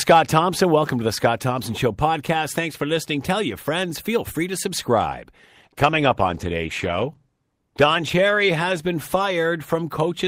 Scott Thompson. Welcome to the Scott Thompson Show podcast. Thanks for listening. Tell your friends, feel free to subscribe. Coming up on today's show, Don Cherry has been fired from Coach's